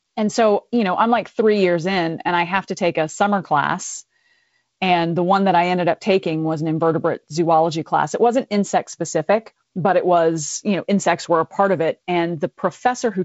and so you know I'm like three years in, and I have to take a summer class. And the one that I ended up taking was an invertebrate zoology class. It wasn't insect specific, but it was, you know, insects were a part of it. And the professor who